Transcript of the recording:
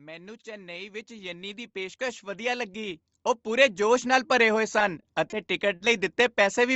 ਮੈਨੂੰ ਚੇਨਈ ਵਿੱਚ ਯੰਨੀ ਦੀ ਪੇਸ਼ਕਸ਼ ਵਧੀਆ ਲੱਗੀ। ਉਹ ਪੂਰੇ ਜੋਸ਼ ਨਾਲ ਭਰੇ ਹੋਏ ਸਨ ਅਤੇ ਟਿਕਟ ਲਈ ਦਿੱਤੇ ਪੈਸੇ ਵੀ